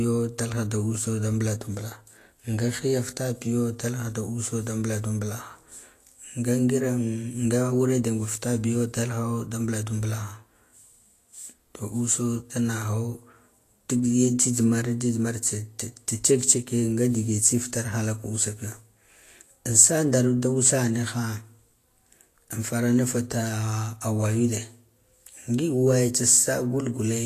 biyo dalha da use da baladu bwaha nga hiya futa biyo dalha da use da buladu balaha nga ngirin nga wurnma dengwu fata biyo da dalka da uso da buladu bula ha to uso dan naho tun ge jhijh mare jhijh mar tsa tsektseke nga dege tsif itar halfik usa biya an ja ndarud da usa niwa an fara naf ta a wayude ngig waya tsasa gul guk